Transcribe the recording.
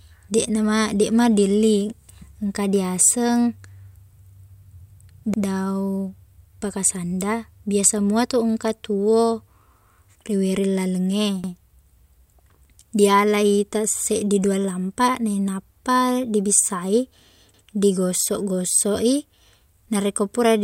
deqna ma- deq ma dielli engka diaseng daung pakasanda biasa mua engka tuo riwiring laleng e diala ita seddi dua lammpa nainappa dibissai digosok-gosok i narekko pura